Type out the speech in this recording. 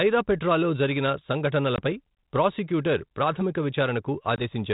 ఐరాపేట్రాలో జరిగిన సంఘటనలపై ప్రాసిక్యూటర్ ప్రాథమిక విచారణకు ఆదేశించారు.